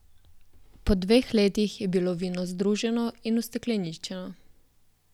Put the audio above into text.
Po dveh letih je bilo vino združeno in ustekleničeno.